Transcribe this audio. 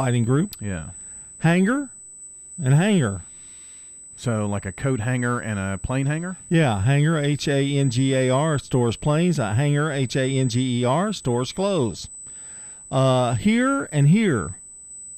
fighting group. Yeah, hanger and hanger. So like a coat hanger and a plane hanger. Yeah, hanger H A N G A R stores planes. A hanger H A N G E R stores clothes. Uh, here and here.